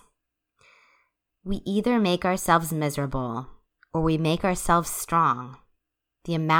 We either make ourselves miserable or we make ourselves strong. The amount